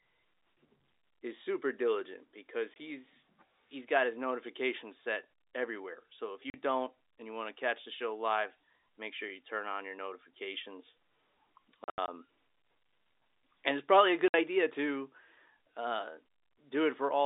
is super diligent because he's he's got his notifications set everywhere. So if you don't and you want to catch the show live, make sure you turn on your notifications. Um, and it's probably a good idea to uh, do it for all